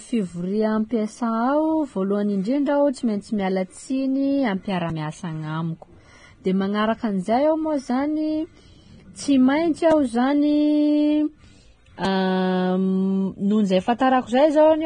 fivoria am-piasà ao: vôlohany indrindra aho tsy maintsy miala tsiny amy mpiara-miasa agnamiko, de magnaraka an'izay aho moa zany tsy maintsy aho zany noho izay fahatarako izay any